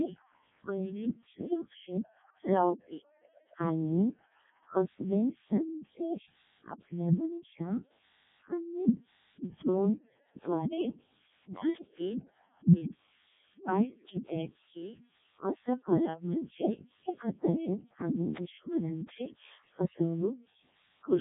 पडयलित सुरक्षीत रवपी आनी कसल्य संदेश। आपल्या माणसांक आमी ड्रोन द्वारे धडपीय बिन। वैत किदेक की असा करप म्हणजे एक तर्‍हेन। आमी दुश्मन नांची फसवणूक